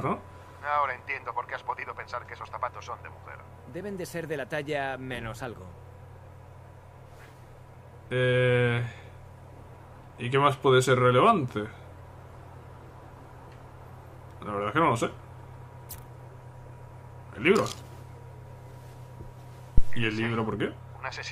¿no? Ahora entiendo por qué has podido pensar que esos zapatos son de mujer. Deben de ser de la talla menos algo. Eh... ¿Y qué más puede ser relevante? La verdad es que no lo sé. El libro. ¿Y el libro por qué? ¿Un asesino